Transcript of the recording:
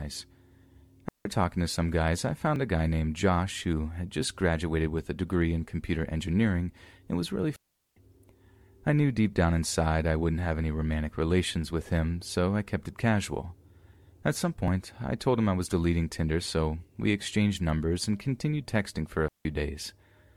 guys. talking to some guys, I found a guy named Josh who had just graduated with a degree in computer engineering and was really I knew deep down inside I wouldn't have any romantic relations with him, so I kept it casual. At some point, I told him I was deleting Tinder, so we exchanged numbers and continued texting for a few days.